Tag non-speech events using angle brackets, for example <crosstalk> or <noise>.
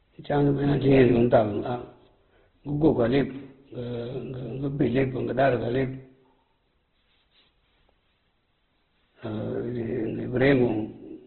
ngimengi ngënţinjëngël, dí ngëëntamb ngokáaka líp <hesitation> ngëëmpí líp, ngëëndarëka líp <hesitation> ngii bëreŋun: